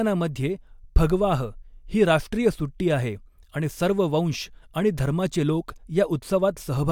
गयानामध्ये फगवाह ही राष्ट्रीय सुट्टी आहे आणि सर्व वंश आणि धर्माचे लोक या उत्सवात सहभागी